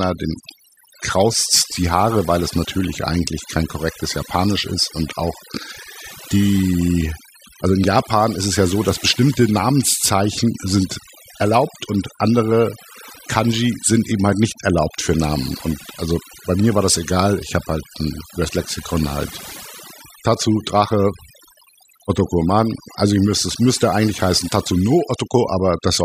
den kraust die Haare, weil es natürlich eigentlich kein korrektes Japanisch ist und auch die, also in Japan ist es ja so, dass bestimmte Namenszeichen sind erlaubt und andere Kanji sind eben halt nicht erlaubt für Namen. Und also bei mir war das egal. Ich habe halt ein, übers Lexikon halt Tatsu, Drache, Otoko, Mann. Also ich müsste, es müsste eigentlich heißen Tatsu no Otoko, aber das ist